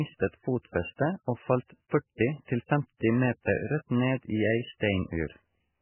mistet fotfestet og falt 40-50 meter rett ned i ei steinur.